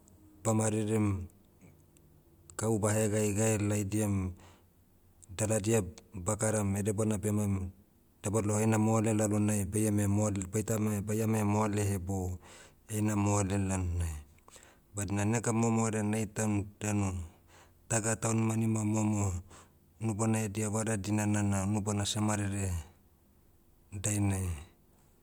ba marerem, gau bahegaegae laidiam, daladia bakaram edebana bemaim, daba lao heina moale lalonai baiame moal- baitame- baiame moale hebou, heina moale lalnai. Badna nega momo herea naitam danu, daga taunimanima momo, unubana edia vara dinana na unubana seh marere, dainai,